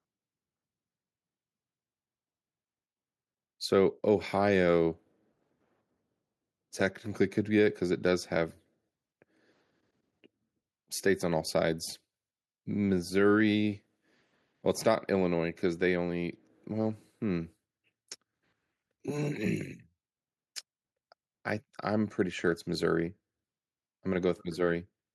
So Ohio technically could be it because it does have states on all sides. Missouri, well, it's not Illinois because they only, well, hmm. I I'm pretty sure it's Missouri. I'm gonna go with Missouri.